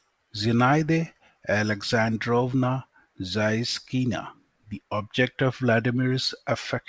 Zinaida Alexandrovna Zasyekina - The object of Vladimir's